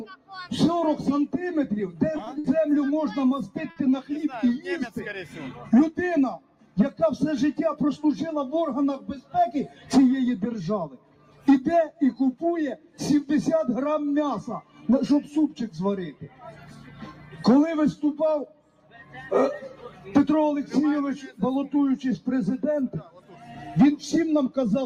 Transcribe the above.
40 сантиметрів, де землю можна мастити на хліб і їсти. Людина, яка все життя прослужила в органах безпеки цієї держави, іде і купує 70 грам м'яса, щоб супчик зварити. Коли виступав е, Петро Олексійович, балотуючись президентом, він всім нам казав